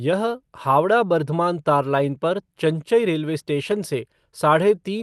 यह हावड़ा बर्धमान तार लाइन पर चंचई रेलवे स्टेशन से साढ़े तीन